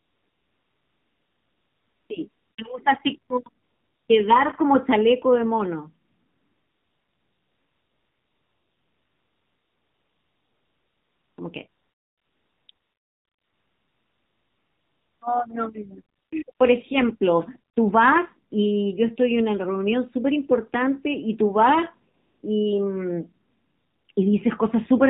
Sí. Se usa así como quedar como chaleco de mono. ¿Cómo que? Por ejemplo, tú vas y yo estoy en una reunión súper importante y tú vas y, mm, y dices cosas súper